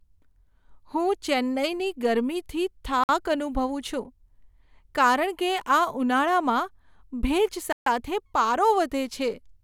હું ચેન્નાઈની ગરમીથી થાક અનુભવું છું કારણ કે આ ઉનાળામાં ભેજ સાથે પારો વધે છે.